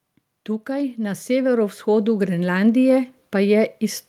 Tukaj na severovzhodu Grenlandije pa je